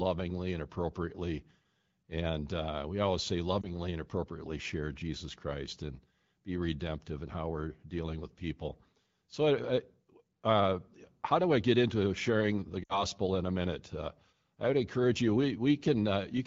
lovingly and appropriately. And uh, we always say lovingly and appropriately share Jesus Christ and be redemptive in how we're dealing with people. So, uh, uh how do I get into sharing the gospel in a minute? Uh, I would encourage you. We, we can uh, you